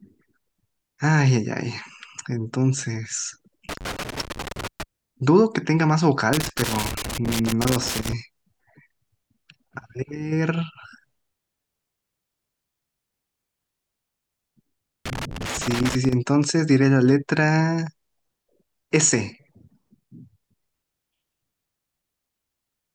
Ay, ay, ay. Entonces, dudo que tenga más vocales, pero mm, no lo sé. A ver. Sí, sí, sí. Entonces diré la letra S.